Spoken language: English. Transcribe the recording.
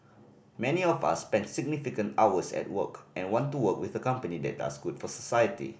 many of us spend significant hours at work and want to work with a company that does good for society